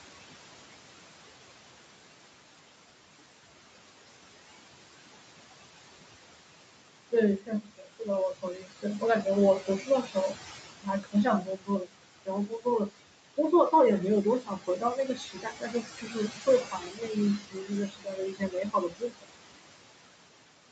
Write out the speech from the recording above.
对，确实是的，我同意。对，我感觉我读书的时候，我还可想工作了呢。然后工作了，工作倒也没有多想回到那个时代，但是就是会怀念一些那个时代的一些美好的部分。